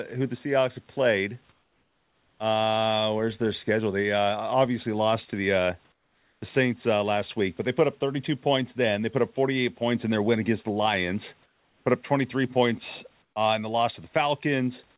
who the Seahawks have played. Uh, where's their schedule? They uh, obviously lost to the uh, the Saints uh, last week, but they put up 32 points. Then they put up 48 points in their win against the Lions. Put up 23 points uh, in the loss to the Falcons,